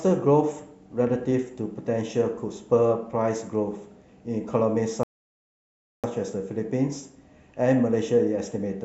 growth relative to potential could spur price growth in economies such as the Philippines and Malaysia it estimated